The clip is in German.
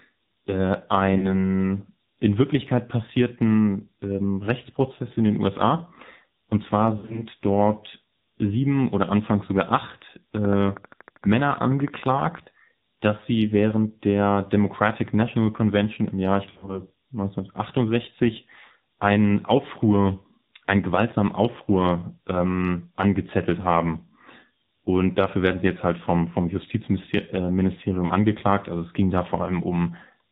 äh, einen in Wirklichkeit passierten ähm, Rechtsprozess in den USA. Und zwar sind dort sieben oder anfangs sogar acht äh, Männer angeklagt, dass sie während der Democratic National Convention im Jahr, ich glaube, 1968 einen Aufruhr, einen gewaltsamen Aufruhr ähm, angezettelt haben. Und dafür werden sie jetzt halt vom, vom Justizministerium angeklagt. Also es ging da vor allem um